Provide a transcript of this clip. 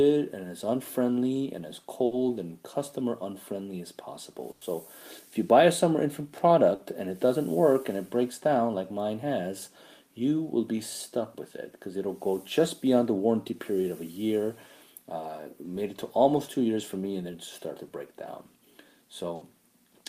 and as unfriendly and as cold and customer unfriendly as possible. So, if you buy a summer infant product and it doesn't work and it breaks down like mine has, you will be stuck with it because it'll go just beyond the warranty period of a year. Uh, made it to almost two years for me and then it started to break down. So,